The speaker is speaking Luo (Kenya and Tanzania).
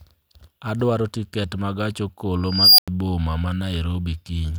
Adwaro tiket ma gach okolo boma ma Nairobi kiny